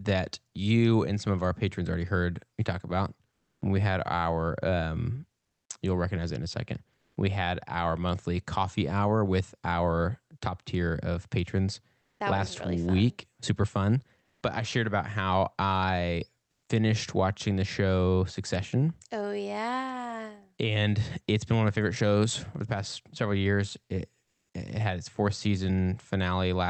that you and some of our patrons already heard me talk about. We had our, um, you'll recognize it in a second. We had our monthly coffee hour with our top tier of patrons that last really week. Super fun. But I shared about how I finished watching the show Succession. Oh, yeah. And it's been one of my favorite shows over the past several years. It, it had its fourth season finale